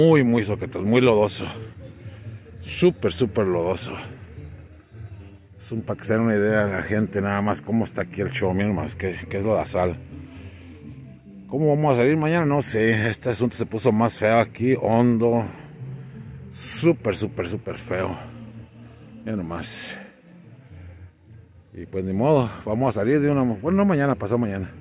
muy soquetoso, muy lodoso. Súper, súper lodoso. Es un para que se den una idea de la gente nada más cómo está aquí el show, miren más que, que es sal. ¿Cómo vamos a salir mañana? No sé, este asunto se puso más feo aquí, hondo, súper, súper, súper feo. Ya nomás. Y pues ni modo, vamos a salir de una... Bueno, mañana, pasó mañana.